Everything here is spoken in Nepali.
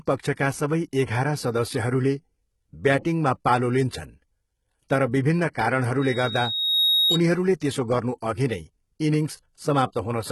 पक्षका सबै एघार सदस्यहरूले ब्याटिङमा पालो लिन्छन् तर विभिन्न कारणहरूले गर्दा, उनीहरूले त्यसो गर्नुअघि नै इनिङ्स समाप्त हुन